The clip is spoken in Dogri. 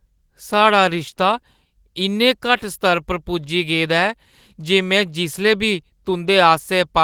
साढ़ा रिश्ता इन्ने घट्ट स्तर पर पुज्जी गेदा ऐ जे में जिसलै बी तुंʼदे आस्सै-पास्सै